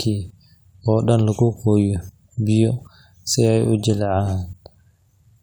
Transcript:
oo dhan lagu qooyo biyo si ay u jilcaan.